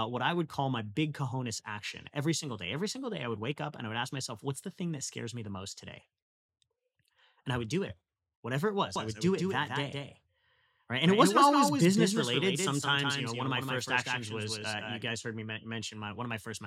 what I would call my big cojones action every single day. Every single day, I would wake up and I would ask myself, what's the thing that scares me the most today? And I would do it, whatever it was, I would do it that day. Right. And it wasn't always business related. Sometimes, you know, one of my first actions was uh, you guys heard me mention my one of my first